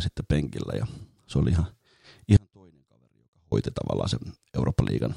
sitten penkillä ja se oli ihan, ihan hoiti tavallaan sen Eurooppa-liigan,